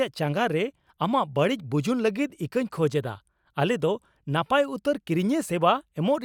ᱪᱟᱸᱜᱟ ᱨᱮ ᱟᱢᱟᱜ ᱵᱟᱹᱲᱤᱡ ᱵᱩᱡᱩᱱ ᱞᱟᱹᱜᱤᱫ ᱤᱠᱟᱹᱧ ᱠᱷᱚᱡ ᱮᱫᱟ ᱾ ᱟᱞᱮ ᱫᱚ ᱱᱟᱯᱟᱭ ᱩᱛᱟᱹᱨ ᱠᱤᱨᱤᱧᱤᱭᱟᱹ ᱥᱮᱵᱟ ᱮᱢᱚᱜ